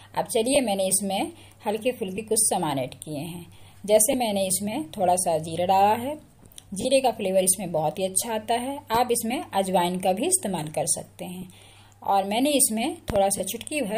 अब चलिए मैंने इसमें हल्के फुल्के कुछ सामान ऐड किए हैं जैसे मैंने इसमें थोड़ा सा जीरा डाला है जीरे का फ्लेवर इसमें बहुत ही अच्छा आता है आप इसमें अजवाइन का भी इस्तेमाल कर सकते हैं और मैंने इसमें थोड़ा सा चुटकी भर